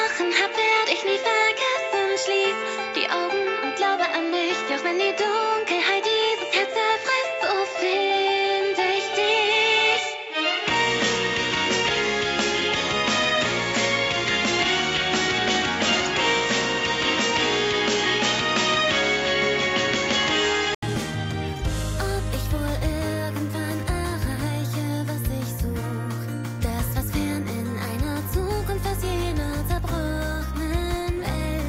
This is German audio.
hab, werd ich nie vergessen. Schließ die Augen.